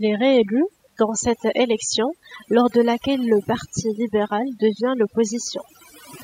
est réélu dans cette élection, lors de laquelle le parti libéral devient l'opposition.